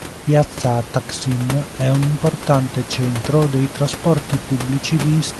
Piazza Taksim è un importante centro dei trasporti pubblici di